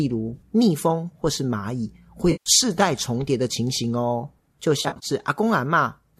如蜜蜂或是蚂蚁，会世代重叠的情形哦，就像是阿公阿妈